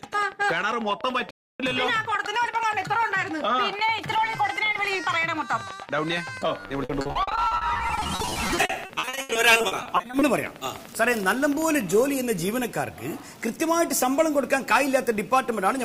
കിണറ് മൊത്തം പറ്റിച്ചൊന്നുമില്ലല്ലോ ഇത്ര ഉണ്ടായിരുന്നു പിന്നെ ഇത്ര പറയണേ മൊത്തം ഡൗണ്യ നീ വിളിച്ചോണ്ട് പോ ആരെങ്കിലും ഒരാൾ പറ നമ്മൾ പറയാം സാറേ നല്ലപോലെ ജോലി ചെയ്യുന്ന ജീവനക്കാർക്ക് കൃത്യമായിട്ട് ശമ്പളം കൊടുക്കാൻ കായില്ലാത്ത ഡിപ്പാർട്ട്മെന്റ് ആണ്